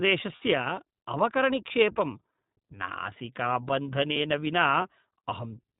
अवकरनिक्षेपं नासिकाबन्धनेन विना अहं